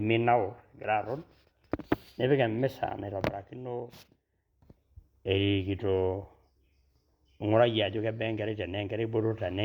leminaur egira aton. Nipik emisa naitobirakino erikito, ing`urayie ajo kebaa enkera tenaa enkera botor tenaa